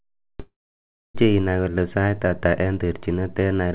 imuche inai kole sait ata en terjinet en